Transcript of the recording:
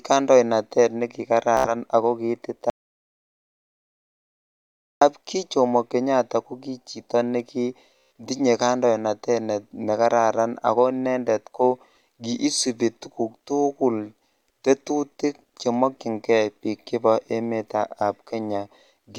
kandoinatet nekikararan ako kiititayat ndap ki Jomo Kenyatta ko ki chito nekitinye kandoinatet nekararan ako inendet ko kisibi tukuk tukul , tetutik chemokinigee bik chebo emetab